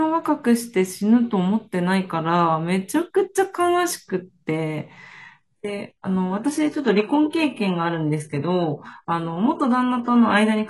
な若くして死ぬと思ってないから、めちゃくちゃ悲しくって、で、あの、私ちょっと離婚経験があるんですけど、あの、元旦那との間に